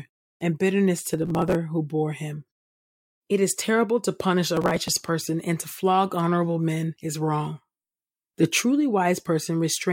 and bitterness to the mother who bore him. It is terrible to punish a righteous person, and to flog honorable men is wrong. The truly wise person restrains